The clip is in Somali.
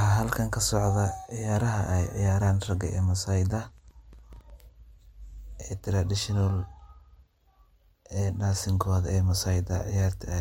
halkan kasocdoh ceyaraha Aya ceyaran raga, massanyga ee traditionaldancer kothaga massnyanaha